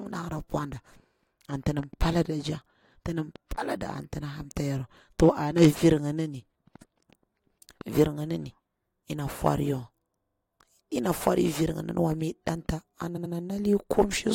nahar pwada anti ndi pdaɗa tcha, tiɗi palada anti ndi hamtayaru, to ana vir ngini ina forviriwa, yani yana fori vir nginini wa, mi ɗanta ana nali kumshi